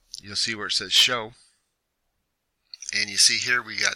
you'll see where it says show and you see here we got